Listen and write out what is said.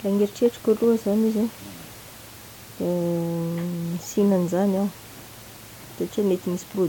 ny heritreritrako aloha zany izy a, da sy ihignan'izagny aho, satria mety misy produit